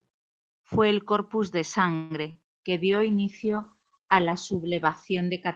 Fue el Corpus de Sangre que dio inicio a la Sublevación de